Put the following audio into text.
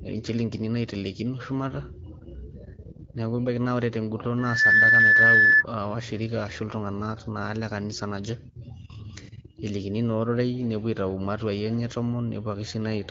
inchilingini naitelekino shumata. neeku ebaiki naa ore te ng'iton naa iropiyiani asu sadaka naitayu iltung'anak le kanisa naje. elikini naa ororei nepuo aitayu imatuai enye e tomon. nepuo ake sii naaji